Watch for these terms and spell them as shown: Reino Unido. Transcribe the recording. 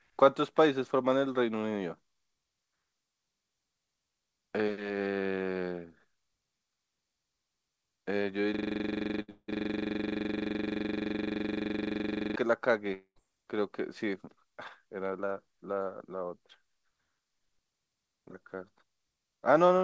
¿Cuántos países forman el Reino Unido? Eh, eh, yo diría que la cagué. Creo que sí, era la, la, la otra. La cagué. Ah, no,